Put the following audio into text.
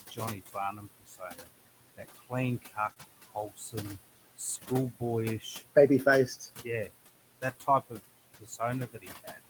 Johnny Farnham persona, that clean cut, wholesome, schoolboyish, baby faced. Yeah, that type of persona that he had.